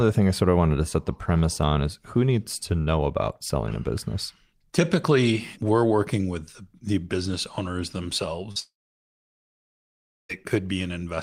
other thing I sort of wanted to set the premise on is who needs to know about selling a business? Typically, we're working with the business owners themselves, it could be an investor